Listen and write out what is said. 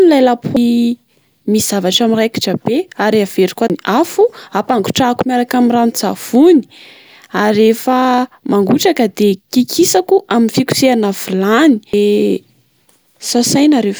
ilay lapoaly misy zavatra miraikitra be ary averiko afo. Ampangotrahiko miaraka amin'ny ranon-tsavony, ary rehefa mangotraka de kikisako amin'ny fikosehana vilany. sasaina rehefa